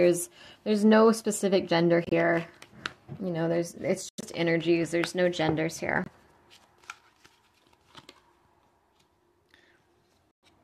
There's there's no specific gender here. You know, there's it's just energies. There's no genders here.